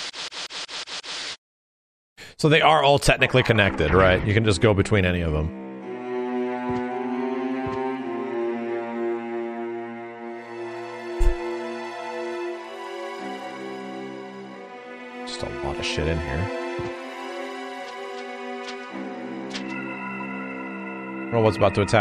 So they are all technically connected, right? You can just go between any of them. Just a lot of shit in here. I don't know what's about to attack